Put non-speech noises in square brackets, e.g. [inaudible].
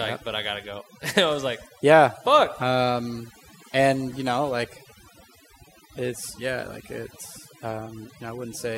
yeah. like, "But I got to go." [laughs] I was like, "Yeah. Fuck." Um and you know, like it's yeah, like it's um you know, I wouldn't say